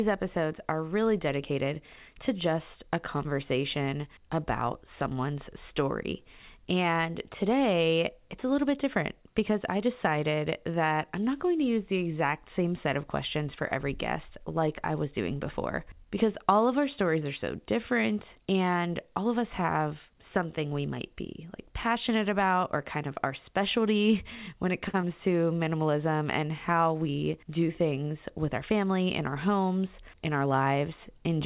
episodes are really dedicated to just a conversation about someone's story. And today it's a little bit different because I decided that I'm not going to use the exact same set of questions for every guest like I was doing before because all of our stories are so different and all of us have something we might be like passionate about or kind of our specialty when it comes to minimalism and how we do things with our family in our homes in our lives in